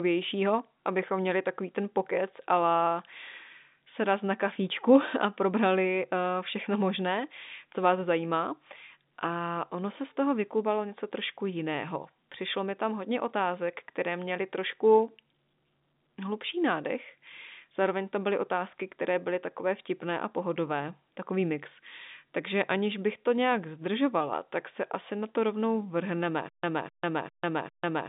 pohodovějšího, abychom měli takový ten pokec, ale se raz na kafíčku a probrali uh, všechno možné, co vás zajímá. A ono se z toho vyklubalo něco trošku jiného. Přišlo mi tam hodně otázek, které měly trošku hlubší nádech Zároveň tam byly otázky, které byly takové vtipné a pohodové, takový mix. Takže aniž bych to nějak zdržovala, tak se asi na to rovnou vrhneme. jsem